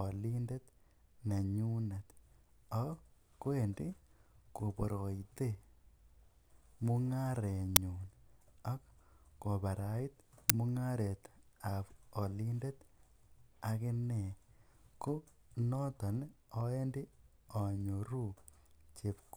olindet nenyunet ak koendi koboroite mungarenyun ak kobarait mungaretab olindet ak inee, ko noton oendi anyoru